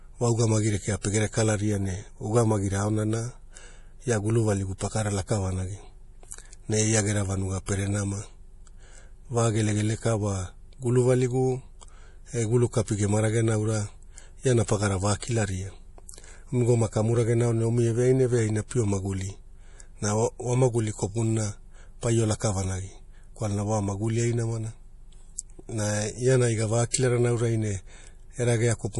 Wa ugamagi rekea pegere kalaria ne ugamagira aonana ia guluvaligu pagara laka vanagi ne ia gera vanuga pere nama va gelegele ka wa guluvaligu e gulukapi gema ragena aura iana pagara va kilaria omi goma kamu ragena aonai omi eveaina eveaina pio maguli na wa maguli kopunana paio laka vanagi kwalana wa maguli ai namana na iana ai gava kilarana aurai ne eragea kopuna